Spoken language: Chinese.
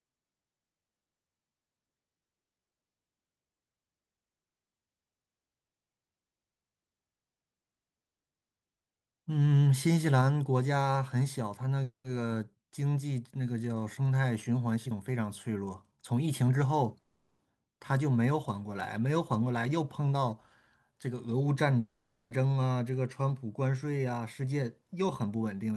嗯，新西兰国家很小，它那个经济那个叫生态循环系统非常脆弱。从疫情之后，它就没有缓过来，没有缓过来，又碰到这个俄乌战争啊，这个川普关税呀、世界又很不稳定，